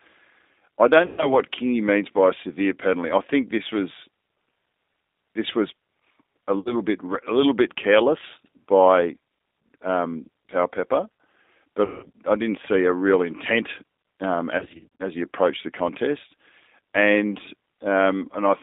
I don't what Kingy means by a severe penalty. I think this was this was a little bit a little bit careless by um, Powell-Pepper, but I didn't see a real intent um, as he as he approached the contest, and um, and I